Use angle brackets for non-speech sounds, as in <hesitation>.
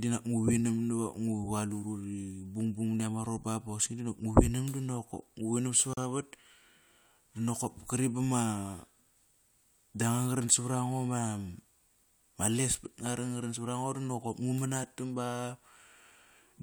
da ngu vinam <unintelligible> qalut uri bungbung money ama rot ba, ba osni dop ngu vinam di nakop ngu vinam savavat nakop kiri bama yanga ngaran sava rango ma les <hesitation> da nakop ngu manatam ba